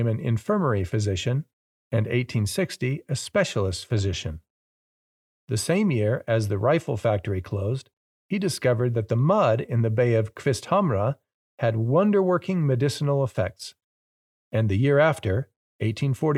an infirmary physician, and 1860, a specialist physician. The same year, as the rifle factory closed, he discovered that the mud in the bay of Kvisthamra had wonder working medicinal effects. And the year after, 1844,